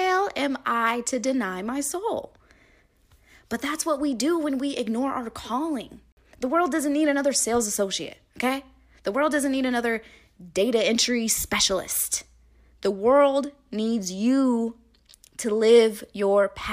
am I to deny my soul? But that's what we do when we ignore our calling. The world doesn't need another sales associate, okay? The world doesn't need another data entry specialist. The world needs you to live your